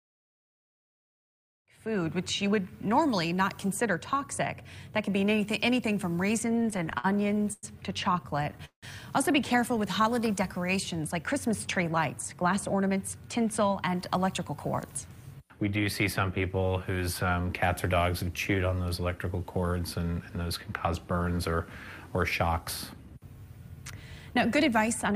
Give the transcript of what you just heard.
can happen when a pet eats a toxic food, which you would normally not consider toxic. That could be anything, anything from raisins and onions to chocolate. Also be careful with holiday decorations like Christmas tree lights, glass ornaments, tinsel, and electrical cords. We do see some people whose um, cats or dogs have chewed on those electrical cords, and, and those can cause burns or, or shocks. Now, good advice on